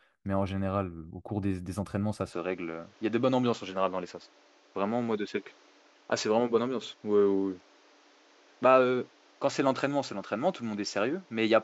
Mais en général, euh, au cours des, des entraînements, ça se règle. euh. Il y a de bonnes ambiances en général dans les SAS. Vraiment, moi, de cirque. Ah, c'est vraiment bonne ambiance. Ouais, ouais, ouais. Bah, euh, quand c'est l'entraînement, c'est l'entraînement, tout le monde est sérieux, mais il n'y a